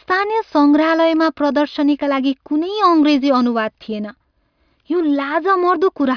स्थानीय सङ्ग्रहालयमा प्रदर्शनीका लागि कुनै अङ्ग्रेजी अनुवाद थिएन, यो लाजमर्दो कुरा